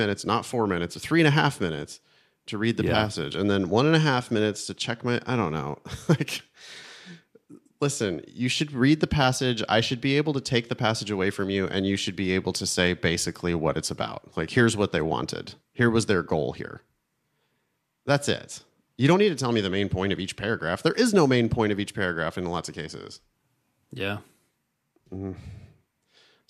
minutes not four minutes three and a half minutes to read the yeah. passage and then one and a half minutes to check my i don't know like listen you should read the passage i should be able to take the passage away from you and you should be able to say basically what it's about like here's what they wanted here was their goal here that's it you don't need to tell me the main point of each paragraph. There is no main point of each paragraph in lots of cases. Yeah. Mm.